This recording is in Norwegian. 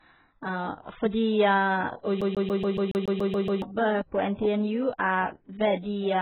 og Fordi å jobbe på NTNU er veldig